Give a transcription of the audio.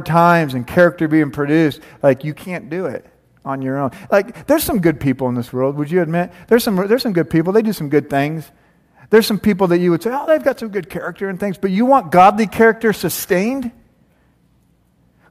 times and character being produced, like you can't do it on your own. Like there's some good people in this world, would you admit? There's some there's some good people. They do some good things. There's some people that you would say, "Oh, they've got some good character and things," but you want godly character sustained?